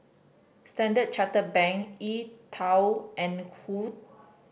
Standard Chartered Bank E Twow and Huda